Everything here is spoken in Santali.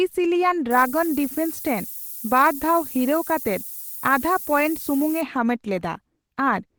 ᱥᱤᱥᱤᱞᱤᱭᱟᱱ ᱰᱨᱟᱜᱚᱱ ᱰᱤᱯᱷᱮᱱᱥ ᱴᱷᱮᱱ ᱵᱟᱨ ᱫᱷᱟᱣ ᱦᱤᱨᱟᱹᱣ ᱠᱟᱛᱮᱫ ᱟᱫᱷᱟ ᱯᱭᱮᱱᱴ ᱥᱩᱢᱩᱝ ᱮ ᱦᱟᱢᱮᱴ ᱞᱮᱫᱟ ᱟᱨ